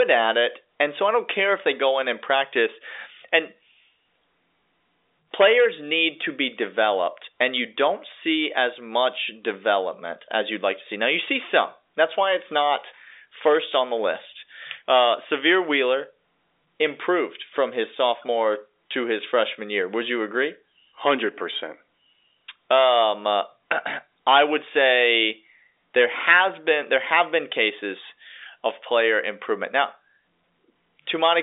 at it. And so I don't care if they go in and practice. And players need to be developed. And you don't see as much development as you'd like to see. Now, you see some. That's why it's not – first on the list. Uh, Severe Wheeler improved from his sophomore to his freshman year. Would you agree? 100%. Um, uh, I would say there has been there have been cases of player improvement. Now, Tumani